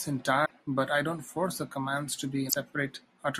entirely, but I don't force the commands to be separate